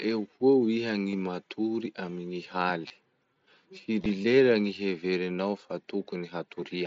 eo ho eo iha gny matory amy gny haly? Firy lera no heverinao fa tokony hatoria?